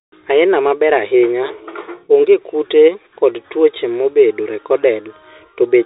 aina maber ahinya, onge kute kod tuoche mobedo recorded to